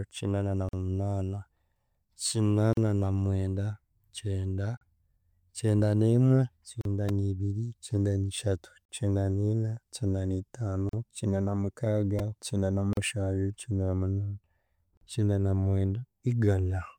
Kinaananamunaana, Kinaananamwenda, Kyenda, Kyendaneemwe, Kyendaniibiri, Kyendaniishatu, Kyendaniina, Kyendaniitaano, Kyendanamukaaga, Kyendanamushanju, Kyendanamunaana, Kyendanamwenda, Igana.